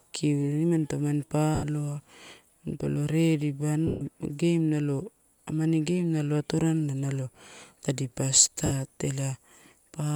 kikiu, nimani tampa aloa, manpao rediba enua, game nalo. Amani nalo atorana nalo tadipa start, ela pa